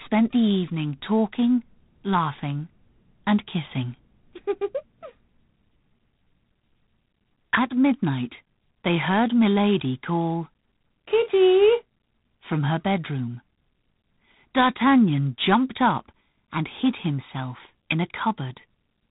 spent the evening talking, laughing, and kissing. At midnight, they heard Milady call, Kitty! from her bedroom. D'Artagnan jumped up and hid himself in a cupboard.